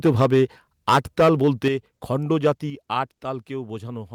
ভাবে আট তাল বলতে খণ্ড জাতি আট তালকেও বোঝানো